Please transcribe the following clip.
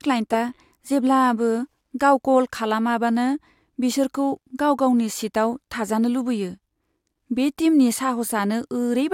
क्लाइन्टआ जेब्लाबो गाव कल खालामबानो बिसोरखौ गाव गावनि सिटआव थाजानो लुबैयो, बे टिमनि साहसआनो ओरैबायदि